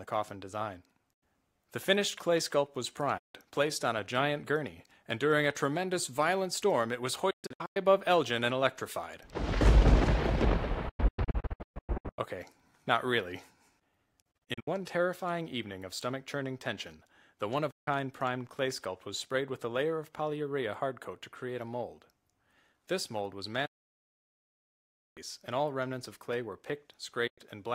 the coffin design. The finished clay sculpt was primed, placed on a giant gurney, and during a tremendous violent storm it was hoisted high above Elgin and electrified. Okay, not really. In one terrifying evening of stomach-churning tension, the one-of-a-kind primed clay sculpt was sprayed with a layer of polyurea hardcoat to create a mold. This mold was manfully base, and all remnants of clay were picked, scraped, and